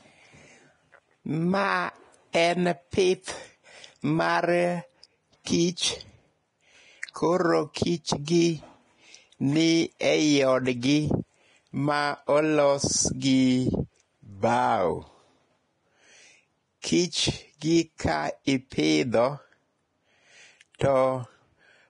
Ma en pith mar kich, koro kichgi ni ei odgi, ma olosgi bao. Kichgi ka ipidho, to